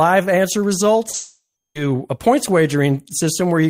live answer results. do a points wagering system where you